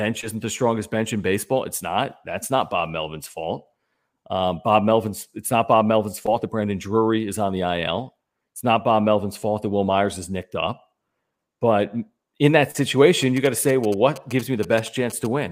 bench isn't the strongest bench in baseball. It's not. That's not Bob Melvin's fault. Um, Bob Melvin's. It's not Bob Melvin's fault that Brandon Drury is on the IL. It's not Bob Melvin's fault that Wil Myers is nicked up. But in that situation, you got to say, well, what gives me the best chance to win?